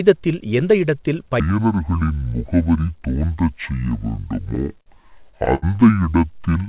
கடிதத்தில் எந்த இடத்தில் பயனர்களின் முகவரி தோன்றச் செய்ய வேண்டுமோ அந்த இடத்தில்